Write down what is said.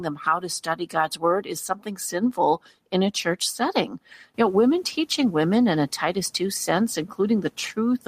them how to study God's word is something sinful in a church setting. You know, women teaching women in a Titus 2 sense, including the truth